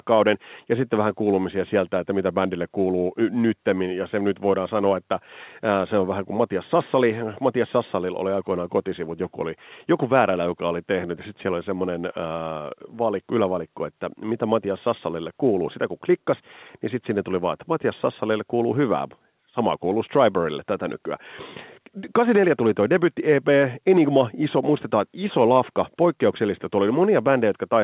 kultakauden ja sitten vähän kuulumisia sieltä, että mitä bändille kuuluu y- nyttemmin. Ja se nyt voidaan sanoa, että ää, se on vähän kuin Matias Sassali. Matias Sassalilla oli aikoinaan kotisivut, joku, oli, joku väärällä, joka oli tehnyt. Ja sitten siellä oli semmoinen valik, ylävalikko, että mitä Matias Sassalille kuuluu. Sitä kun klikkas, niin sitten sinne tuli vaan, että Matias Sassalille kuuluu hyvää. Sama kuuluu Striberille tätä nykyään. 84 tuli toi debytti EP, Enigma, iso, muistetaan iso lafka, poikkeuksellista tuli monia bändejä, jotka